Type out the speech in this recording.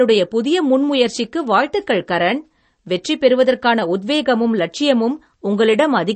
புதிய முன்முயற்சிக்கு வாழ்த்துகள், கரண், வெற்றி பெறுவதற்கான உத்வேகமும் லட்சியமும் உங்களிடம்